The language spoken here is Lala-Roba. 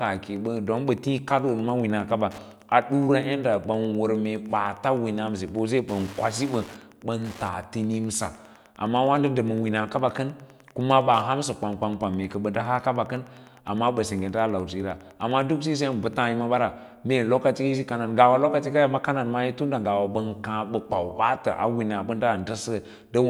kaah ki yi bə don ɓə tiĩ kalɗoun ma winɛ kaba yaɗa bən wər ɓaats winsmse bose bən kwabi bə ɓən tas tinima amma waãɗo ni ma winakaɓa kən ila hansə kwang kwang pam kam kə bə ndə haa mana kən pə ɓə sengga lausiyo ra waãɗo fiyo sem bə taã yəma ra mee lokaci isi kanan, ngawa lokaco kaya yi kanan ma ai tun da ngawa bən kaã ɓə kwau ɓaatə a winabəd ndə sə nn